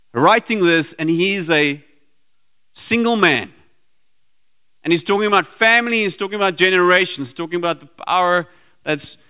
writing this and he's a single man. And he's talking about family, he's talking about generations, talking about the power that's